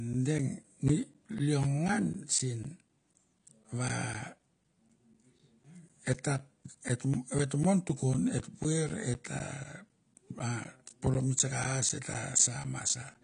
deng leong sen va e ta et mon tukon eta puar eta poro mi tsaka as, eta sa ma sa,